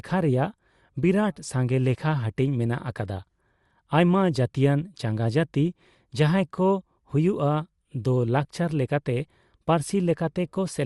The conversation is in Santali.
ᱨᱮᱭᱟᱜ ᱵᱤᱨᱟᱹᱴ ᱥᱟᱸᱜᱮ ᱞᱮᱠᱷᱟ ᱦᱟᱹᱴᱤᱧ ᱢᱮᱱᱟᱜ ᱟᱠᱟᱫᱟ ᱟᱭᱢᱟ ᱡᱟᱹᱛᱤᱭᱟᱱ ᱪᱟᱸᱜᱟ ᱡᱟᱹᱛᱤ ᱡᱟᱦᱟᱸᱭᱠᱚ ᱦᱩᱭᱩᱜᱼᱟ ᱫᱚ ᱞᱟᱠᱪᱟᱨ ᱞᱮᱠᱟᱛᱮ ᱥᱮ ᱯᱟᱹᱨᱥᱤ ᱞᱮᱠᱟᱛᱮ ᱠᱚ